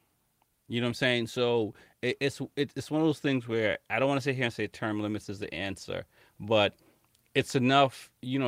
You know what I'm saying? So it, it's it, it's one of those things where I don't want to sit here and say term limits is the answer, but it's enough. You know,